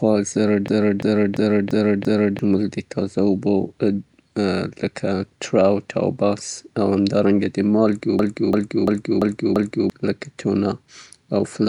سوه سوه پورې مختلف کبان وجود ولري څې دا کیدای سي د خوږو اوبو او تروشو اوبو